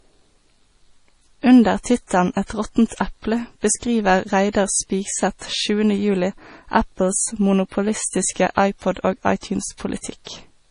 Under tittelen "Et råttent eple" beskriver Reidar Spigseth 7. juli Apples monopolistiske iPod- og iTunes-politikk.